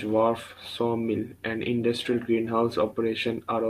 wharf, sawmill and industrial greenhouse operation are